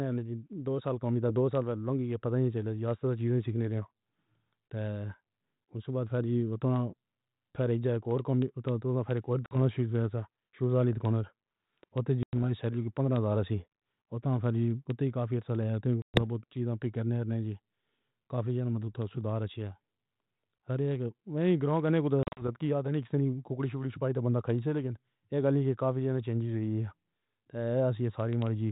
ہے جی۔ دو سال کمی تھا دو سال۔ لوںگی ہی پتا ہی نہیں چلا۔ عرصاں خالی رہ۔ تو اُس وقت پھر وہ تھا۔ پھر ایک اور کمی تھا تو پھر کوئی دکھانا شروع کرا۔ شجالی تو گاؤں ہوتے ہی ماجی کے پندرہ ہزار تھی۔ اُتھاں پھر کافی ہرش لے بہت چیز تو کرنے جی کافی زیادہ سُدھار ہوا۔ ہر اک گرام کرنے کو رام راجت کی یاد نہیں۔ کسی نے ککڑی، شکڑی چِپکائی تو بند کھائی، لیکن یہ کہہ نہیں کہ کافی چینج ہوئی ہے۔ اسی ساری ماجی